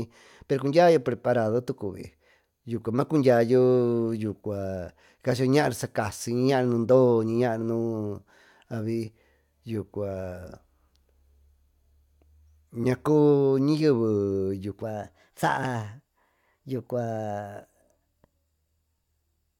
cacundyayo preparado maa cundyayo cachiyo ñari sacasiñi ñaari nundoony yucua ñacoo lateve saa